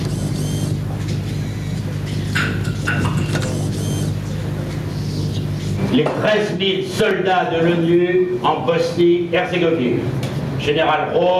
les 13 000 soldats de l'ONU en Bosnie-Herzégovine. Général